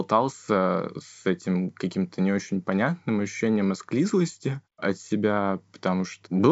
болтался с этим каким-то не очень понятным ощущением осклизлости от себя, потому что было